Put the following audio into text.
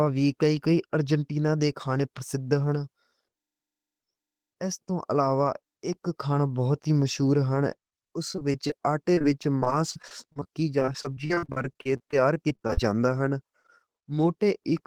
وی کئی کئی ارجنٹینا دے کھانے پرسِد ہیں۔ اس توں علاوہ اک کھانا بہت ہی مشہور ہیں۔ اس وچ آٹے وچ ماس، مکئی جاں سبزیاں بھر کے تیار کیتا جاندا ہیں۔ ماٹے اک